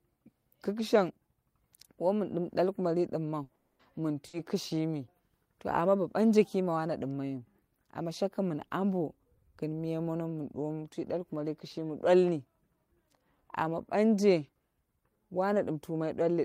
ki kɨshang wo min dim dwalkumat dimmau min twi kishimi. To amma bo banje kime wane dimmayiu. Amma shaka min ambo gin miya mono min duwomo twi dwalkumari kishinni dwalni, amma banje wani dim tumai dwalni